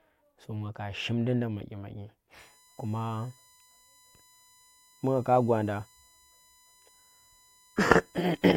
so nga ka shimda madyi madyi so nga ka shimdiɗa madyi madyi kuma mbu nga ka gwa nda